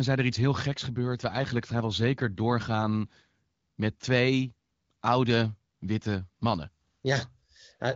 tenzij er iets heel geks gebeurt, we eigenlijk vrijwel zeker doorgaan met twee oude witte mannen? Ja,